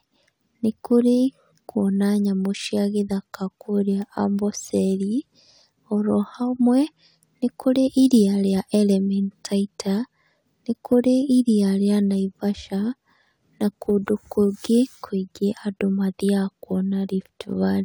nĩ kũrĩ kuona nyamũ cia gĩthaka kũrĩa Amboseli, oro hamwe, nĩ kurĩ iria rĩa Elementaita, nĩ kũrĩ iria rĩa Naivasha, na kũndũ kũngĩ kũingĩ andũ mathiaga kuona Rift Valley.